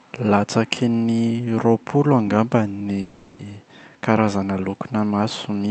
Latsaky ny roampolo angamba ny karazana lokonà maso